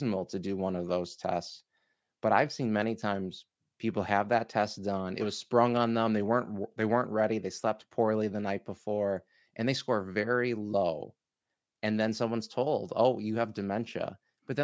reasonable to do one of those tests. But I've seen many times people have that test done it was sprung on them they weren't they weren't ready they slept poorly the night before and they score very low and then someone's told oh you have dementia but then